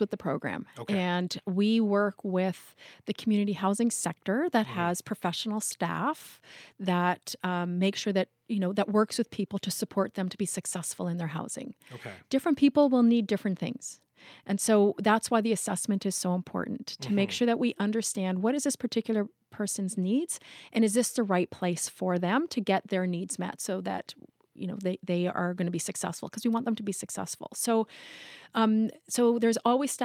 with the program, okay. and we work with the community housing sector that mm-hmm. has professional staff that um, make sure that you know that works with people to support them to be successful in their housing. Okay. Different people will need different things. And so that's why the assessment is so important to mm-hmm. make sure that we understand what is this particular person's needs and is this the right place for them to get their needs met so that you know they they are going to be successful because we want them to be successful so um, so there's always staff